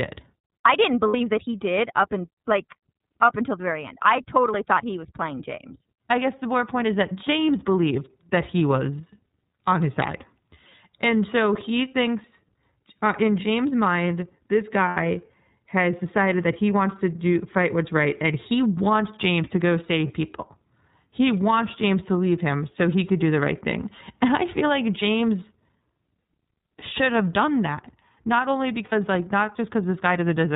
did. I didn't believe that he did up and like up until the very end. I totally thought he was playing James. I guess the more point is that James believed that he was on his side, and so he thinks uh, in James' mind, this guy has decided that he wants to do fight what's right, and he wants James to go save people. He wants James to leave him so he could do the right thing. And I feel like James should have done that. Not only because, like, not just because this guy doesn't deserve